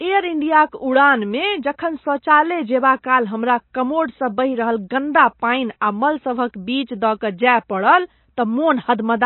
air इण्डियाक उड़ानमे जखन शौचालय जेबाकाल हमरा कमोडसँ बहि रहल गन्दा पानि आ मल सभक बीच दऽ कऽ जाय पड़ल तँ मोन हदमदा